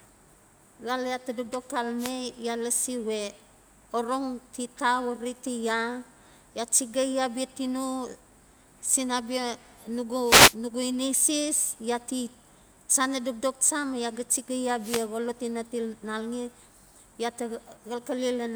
xal ya ta dokdok xalame ya lasi we orong ti ta riti ya, ya chixai abia tino sin abia nugu nugu ineses ya ti chana dokdok chama ya ga chigaii abia xolot ina til nalxe ya ta xalexale lan